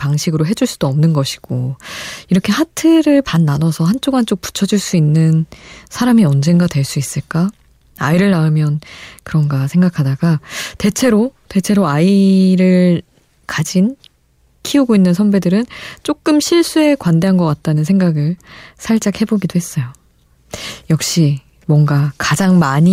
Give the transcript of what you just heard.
방식으로 해줄 수도 없는 것이고 이렇게 하트를 반 나눠서 한쪽 한쪽 붙여줄 수 있는 사람이 언젠가 될 수 있을까? 아이를 낳으면 그런가 생각하다가 대체로 대체로 아이를 가진 키우고 있는 선배들은 조금 실수에 관대한 것 같다는 생각을 살짝 해보기도 했어요. 역시 뭔가 가장 많이